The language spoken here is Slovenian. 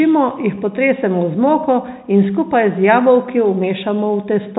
jih potresemo z moko in skupaj z jabolki vmešamo v testo.